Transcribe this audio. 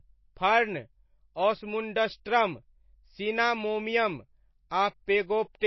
fern, Osmundastrum cinnamomeum आ Phegopteris